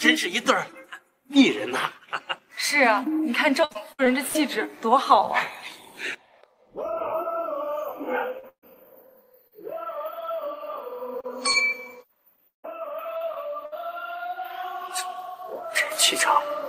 真是一对儿人呐！是啊，你看赵总夫人这气质多好啊！这气场，